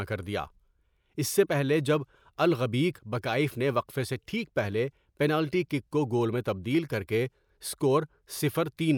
کر دیا، اس سے پہلے جب الغبیک بکائیف نے وقفے سے ٹھیک پہلے پنالٹی کک کو گول میں تبدیل کر کے اسکور صفر۔ تین